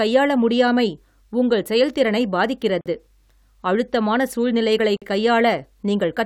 கையாள முடியாமை உங்கள் செயல்திறனை பாதிக்கிறது. அழுத்தமான சூழ்நிலைகளை கையாள நீங்கள்